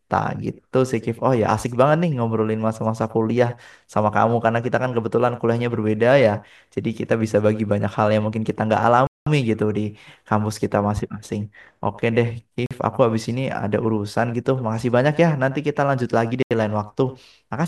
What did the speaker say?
gitu sih Kif oh ya asik banget nih ngobrolin masa-masa kuliah sama kamu karena kita kan kebetulan kuliahnya berbeda ya. Jadi kita bisa bagi banyak hal yang mungkin kita nggak alami gitu di kampus kita masing-masing. Oke deh, Kif, aku habis ini ada urusan gitu. Makasih banyak ya. Nanti kita lanjut lagi di lain waktu. Makasih,